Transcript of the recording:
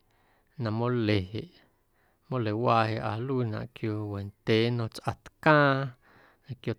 na mole jeꞌ molewaa jeꞌa nluiinaꞌ ñequio wendyee nnom tsꞌatcaaⁿ ñequio